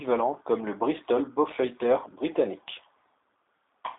polyvalent, comme le Bristol Beaufighter britannique.